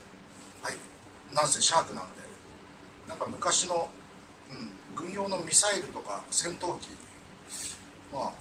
はいなんせシャークなんでなんか昔の、うん、軍用のミサイルとか戦闘機ま